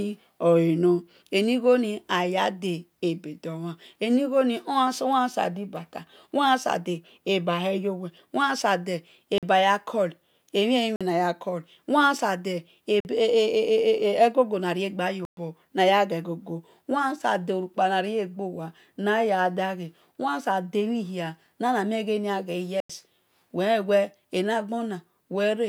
ni oi nor ighoni aya debedomhan ighoni waya sabo di baba wor yan sabor di egogo na negba yo bo wor ya sabo do rukpha naria ye gbow wor ya subo dey mhi hia na mie weh gbe yes enagbonu we̱ re